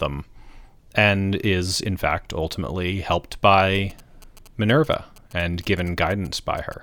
them, and is, in fact, ultimately helped by Minerva and given guidance by her.